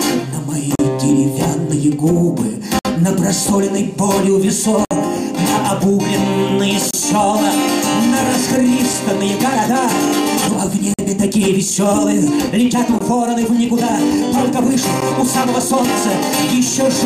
На мои деревянные губы, На просоленной болью весок, На обугленные села, На расхристанные города, такие веселые Летят у в никуда Только выше, у самого солнца Еще